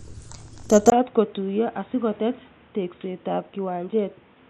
teta kotuyo asikotet tekseetap kiwanjet